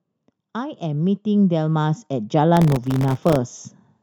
I am meeting Delmas at Jalan Novena first